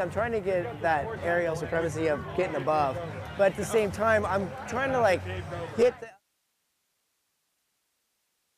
I'm trying to get that aerial supremacy of getting above. But at the same time, I'm trying to like hit the other props and turn off my props